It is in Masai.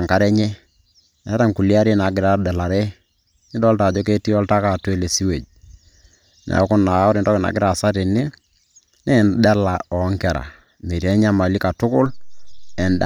enkare enye, eeta nkulie ariak naaagira adalare, nidoolta ajo ketii oltaka atua ele sewage. Neeku naa ore entoki nagira aasa tene wueji naa endala o nkera metii ai nyamali katukul endala